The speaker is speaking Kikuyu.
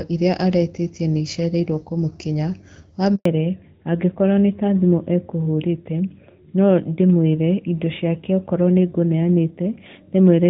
irĩa aretĩtie nĩ icererwo kũmũkinya, wa mbere, angĩkorwo nĩ ta thimũ ekũhũrĩte, no ndĩmũĩre indo ciake okorwo nĩ ngũneanĩte, ndĩmũĩre